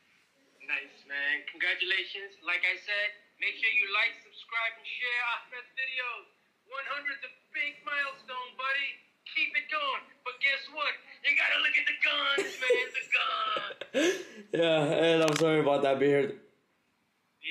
Nice man, congratulations! Like I said, make sure you like, subscribe, and share Ahmed's videos. 100's a big milestone, buddy. Keep it going. But guess what? You gotta look at the gun yeah, and I'm sorry about that beard.